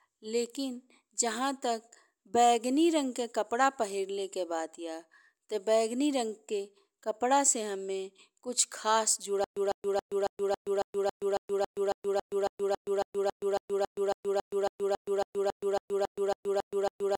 लेकिन जहां तक बैगनी रंग के कपड़ा पहिरलेके बात बा ते बैगनी रंग के कपड़ा से हमके कुछ खास जुड़ाव